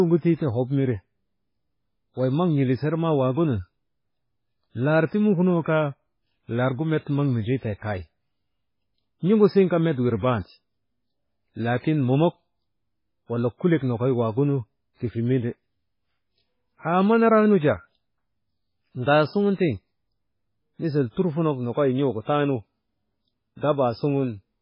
momgutuu ti hop mire, wey maŋ n̰ilisir maa waagunun laar ti mukunoo kaa largu maŋ met mendrii tee kay n̰uŋusin kaa met wirbaandi, laakin momok wala, kulek mokoy waagunu trifi mindri. Haa manaraa nu jaa ŋaasugun tiŋ misil turfunok nokoy taanu dabaa suŋun